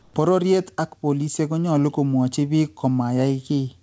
Bororyet ak boolisyek konyolu komwochi biik komo ya keey